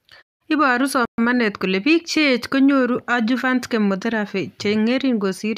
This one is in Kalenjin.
Iparu somanet kole biik cheech konyoru aujuvant chemotherapy chengering kosir